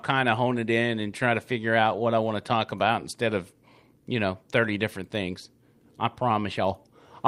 kind of hone it in and try to figure out what I want to talk about instead of, you know, 30 different things. I promise y'all. I